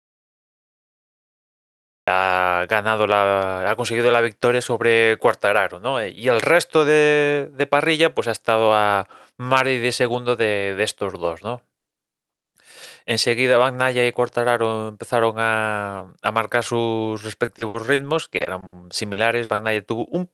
ha ganado la, ha conseguido la victoria sobre Cuartararo, ¿no? Y el resto de, parrilla, pues ha estado a mar y de segundo de, estos dos, ¿no? Enseguida Van y Cuartararo empezaron a, a, marcar sus respectivos ritmos, que eran similares. Van tuvo un